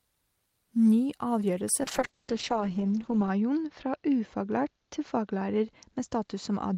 Ny avgjørelse førte Shahin Homayoun fra ufaglært til faglærer med status som